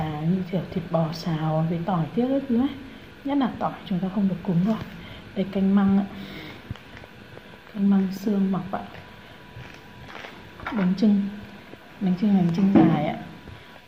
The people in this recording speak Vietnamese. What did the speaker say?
và như kiểu thịt bò xào với tỏi tiết các thứ ấy nhất là tỏi chúng ta không được cúng rồi đây canh măng ạ canh măng xương mọc ạ bánh trưng bánh trưng bánh trưng dài ạ